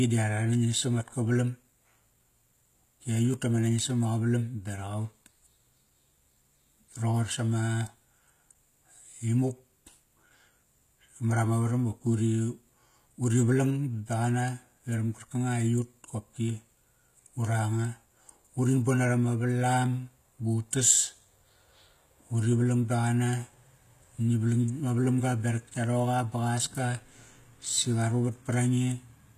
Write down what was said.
qi di ara nangis am at kavalam. I aiyut tama nangis am ma qavalam berak aut. Roqor sama, imuk marama varam qopki uri, uri valang beqana veram qarkanga aiyut kopki, ura anga. Urin bona rama valam ba utas. Ba uri valang beqana. Ngi valang gi valamga berak tka roqa ba qaska, si qa ruvat prange.